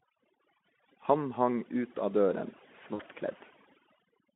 Han hang ut av døren, svartkledt.